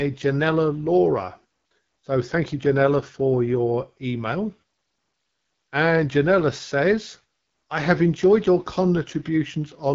Janella Laura. So thank you, Janella, for your email. And Janella says, I have enjoyed your contributions on